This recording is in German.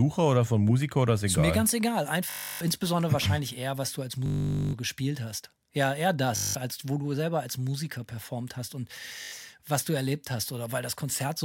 Besucher oder von Musiker oder ist egal? Ist mir ganz egal. Einfach insbesondere wahrscheinlich eher, was du als Musiker, du gespielt hast. Ja, eher das, als wo du selber als Musiker performt hast und was du erlebt hast oder weil das Konzert so